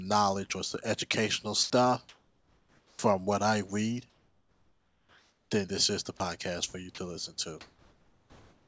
knowledge or some educational stuff from what I read, then this is the podcast for you to listen to.